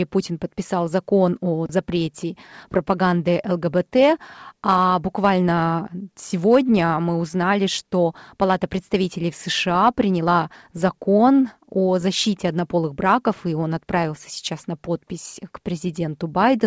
Путин подписал закон о запрете пропаганды ЛГБТ, а буквально сегодня мы узнали, что Палата представителей в США приняла закон о защите однополых браков, и он отправился сейчас на подпись к президенту Байдену.